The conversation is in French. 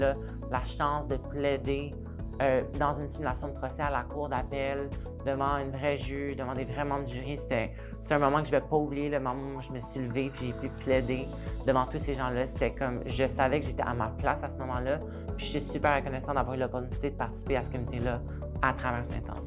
la chance de plaider euh, dans une simulation de procès à la cour d'appel, devant une vraie juge, devant des vrais membres du jury. C'était un moment que je ne vais pas oublier, le moment où je me suis levée puis j'ai pu plaider devant tous ces gens-là. C'était comme, je savais que j'étais à ma place à ce moment-là. je suis super reconnaissant d'avoir eu l'opportunité de participer à ce comité-là à travers